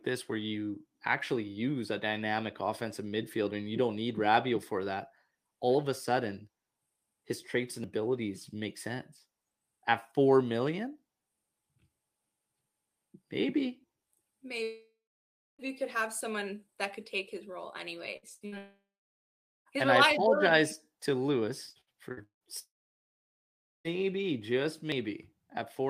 this where you actually use a dynamic offensive midfielder and you don't need Rabiot for that, all of a sudden his traits and abilities make sense. At 4 million, Maybe. Maybe. you could have someone that could take his role, anyways. You know and I apologize to Lewis for maybe, just maybe, at four